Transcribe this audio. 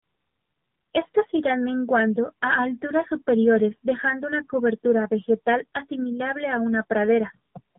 Estos irán menguando a alturas superiores dejando una cobertura vegetal asimilable a una pradera.